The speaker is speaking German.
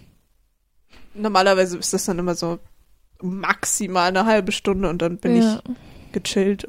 Normalerweise ist das dann immer so maximal eine halbe Stunde und dann bin ja. ich gechillt.